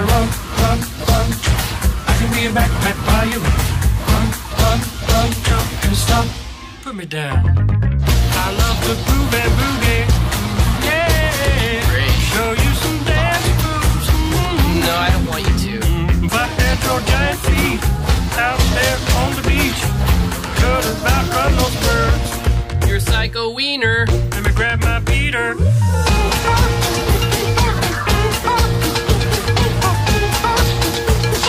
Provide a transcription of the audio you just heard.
me back backpack, by you. Run, run, run, jump and stop. Put me down. I love to groove and boogie. Yeah. Great. Show you some dance moves. Mm. No, I don't want you to. Mm-hmm. But at your giant feet out there on the beach. Could about run those birds. You're a psycho wiener. Let me grab my beater.